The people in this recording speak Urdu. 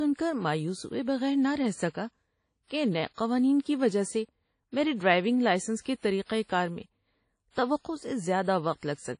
سن کر مایوس ہوئے بغیر نہ رہ سکا کہ نئے قوانین کی وجہ سے میرے ڈرائیونگ لائسنس کے طریقہ کار میں توقع سے زیادہ وقت لگ